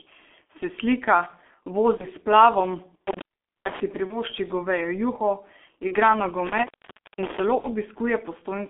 se slika, vozi s splavom, si privošči govejo juho, igra nogomet celo obiskuje Postojnsko